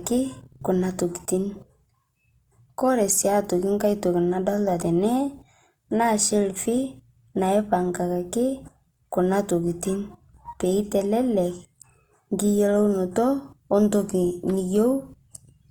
kuna tokitin. Kore sii aitokii nkaai ntokii nadolita tene naa shelfii naipang'akakii kuna ntokitin pee eitelelek nkiyelounoto ontokii neiyeu